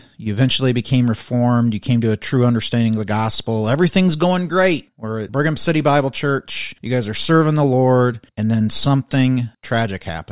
You eventually became reformed. You came to a true understanding of the gospel. Everything's going great. We're at Brigham City Bible Church. You guys are serving the Lord. And then something tragic